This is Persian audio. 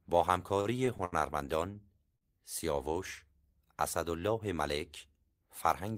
با همکاری هنرمندان سیاوش اسدالله ملک فرهنگ